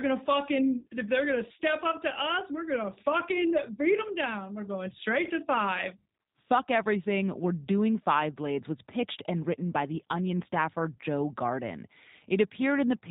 going to fucking, if they're going to step up to us, we're going to fucking beat them down. We're going straight to five. Fuck Everything, We're Doing Five Blades was pitched and written by the Onion staffer Joe Garden. It appeared in the